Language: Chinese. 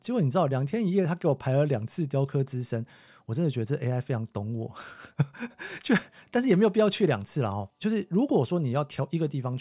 结果你知道，两天一夜他给我排了两次雕刻。科之声我真的觉得这 AI 非常懂我，就但是也没有必要去两次了哦。就是如果说你要挑一个地方